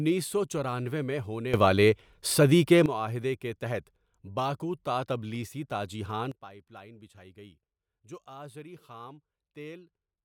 انیس سو چورانوے میں ہونے والے صدی کے معاہدے کے تحت باکو تا تبلیسی تا جیحان پائپ لائن بچھائی گئی جو آذری خام تیل